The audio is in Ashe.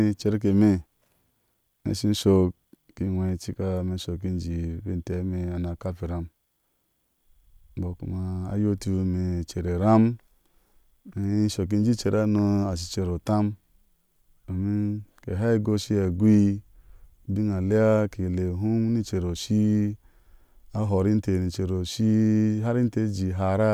icerke ime, ime ishi shɔ ki iŋwe hi cika, ime shɔk in jéi be intɛ ime ana kape eram nia kuma a yoti hine icer eram kuma a yoti hime icer eram ime ishk in jé icer hano ashi icer otam domin ke haŋne goshiyir a gui, ubin alea, ke le hum, a hor inte ni ker oshi, har inte jé i ihara